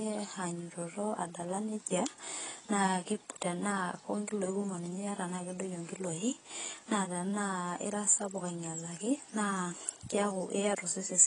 ainyototo adala neija, tenaa ke nkiloi iyata naa kedoyio nkiloi naa tenaa ira sapuk ainyalaki, naa kiaaku iyata osesen